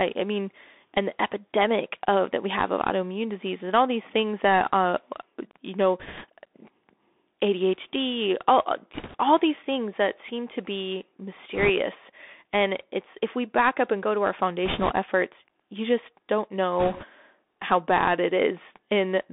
I, I mean, and the epidemic of that we have of autoimmune diseases and all these things that uh you know ADHD, all all these things that seem to be mysterious. And it's if we back up and go to our foundational efforts, you just don't know how bad it is in